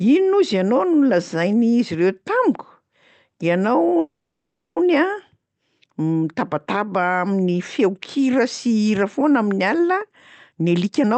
Inona hozy ianao no nolazain’izy ireo tamiko? Ianao hony a m- mitabataba amin'ny feon-kira sy hira foana amin'ny alina, ny alikanao